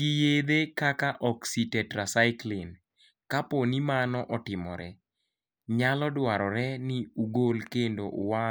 gi yedhe kaka oxytetracycline. Kapo ni mano otimore, nyalo dwarore ni ugol kendo uwang'